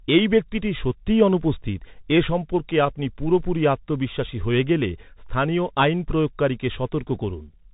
এই ব্যক্তিটি সত্যিই অনুপস্থিত, এ সম্পর্কে আপনি পুরোপুরি আত্মবিশ্বাসী হ’য়ে গেলে স্থানীয় আইন প্রয়োগকারীকে সতর্ক করুন।